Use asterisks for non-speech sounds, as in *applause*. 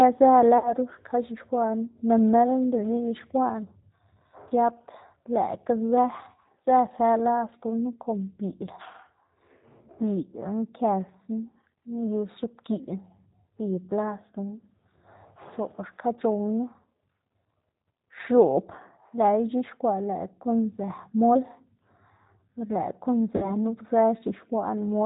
zë lëdu, xka c̲h̲ixkwaꞌnu, memelna dele ix̱ixkwaꞌná giat lëꞌkga zë, zë së las gunu kon biꞌl biꞌlna kësná y x̱ibgiꞌn xbib las gunu *unintelligible* xka c̲h̲ownu. X̱oꞌb lëꞌkga ix̱ixkwaꞌ lëꞌkga kon zë, mol lëꞌkga kon nup zë xc̲h̲ixkwaꞌná mol,